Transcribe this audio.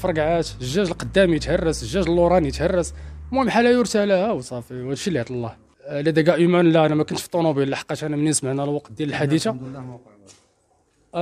تفرقعات الجاج القدامي تهرس الجاج اللوراني تهرس المهم حاله يرسى لها وصافي وهادشي اللي عط الله آه، لا دقا ايمان لا انا ما كنتش في الطوموبيل لحقاش انا منين سمعنا الوقت ديال الحادثه